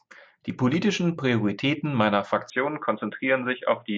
Die politischen Prioritäten meiner Fraktion konzentrieren sich auf die